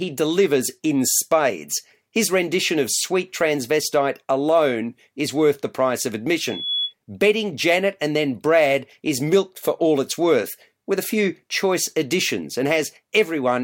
he delivers in spades. His rendition of Sweet Transvestite alone is worth the price of admission betting Janet and then Brad is milked for all it's worth, with a few choice additions, and has everyone